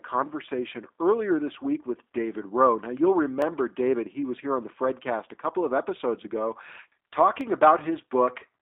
conversation earlier this week with David Rowe. Now, you'll remember David, he was here on the Fredcast a couple of episodes ago talking about his book,